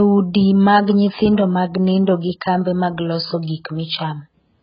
udi mag nyithindo mag nindo gi kambe mag loso gik michamo